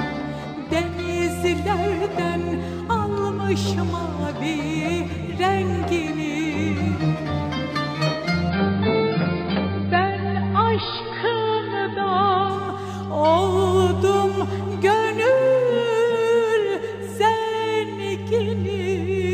Denizlerden almış mavi rengini aşkından oldum gönül zengini